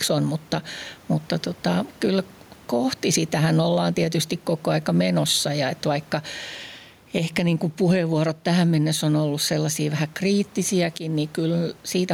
on, mutta, mutta tota, kyllä kohti sitähän ollaan tietysti koko aika menossa ja että vaikka ehkä niin kuin puheenvuorot tähän mennessä on ollut sellaisia vähän kriittisiäkin, niin kyllä siitä